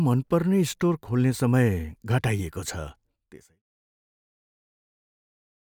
मनपर्ने स्टोर खोल्ने समय घटाइएको छ त्यसैले मलाई अलिक नराम्रो